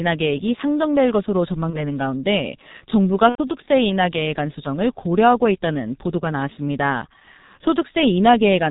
인하 계획이 상정될 것으로 전망되는 가운데 정부가 소득세 인하 계획안 수정을 고려하고 있다는 보도가 나왔습니다. 소득세 인하 계획안은